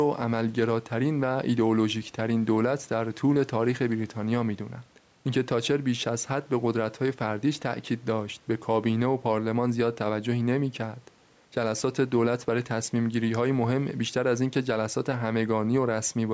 رو عملگراترین و ترین دولت در طول تاریخ بریتانیا میدونند اینکه تاچر بیش از حد به قدرت‌های فردیش تأکید داشت به کابینه و پارلمان زیاد توجهی کرد جلسات دولت برای تصمیم گیری های مهم بیشتر از اینکه جلسات همگانی و رسمی